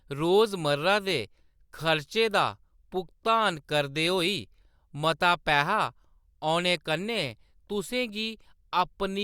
रोजमर्रा दे खर्च दा भुगतान करदे होई मता पैहा औने कन्नै तुसें गी अपनी